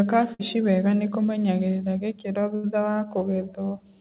kabeci wega nĩkũmenyagĩrĩra gĩkĩro thutha wa kũgethwo.